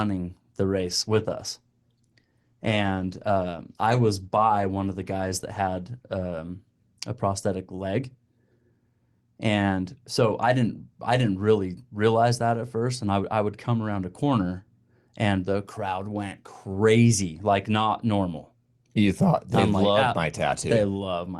running the race with us and uh, i was by one of the guys that had um, a prosthetic leg and so i didn't i didn't really realize that at first and I would come around a corner and the crowd went crazy like not normal you thought they like, love ah, my tattoo. They love my